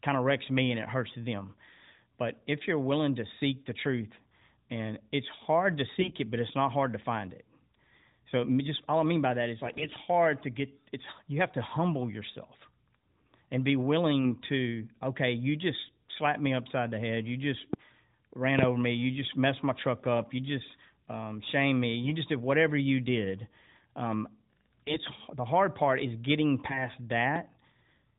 kind of wrecks me and it hurts them. But if you're willing to seek the truth, and it's hard to seek it, but it's not hard to find it. So just all I mean by that is like it's hard to get it's you have to humble yourself and be willing to, okay, you just slapped me upside the head. You just ran over me. You just messed my truck up. You just um, me. You just did whatever you did. Um, it's the hard part is getting past that